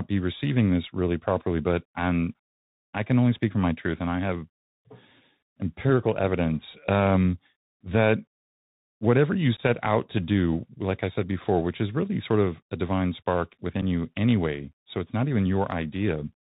be receiving this really properly, but i um, I can only speak from my truth, and I have empirical evidence um, that whatever you set out to do, like I said before, which is really sort of a divine spark within you anyway, so it's not even your idea.